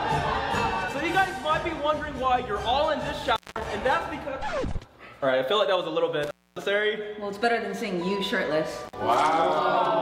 So you guys might be wondering why you're all in this and that's because all right, I feel like that was a little bit unnecessary. Well, it's better than seeing you shirtless. Wow.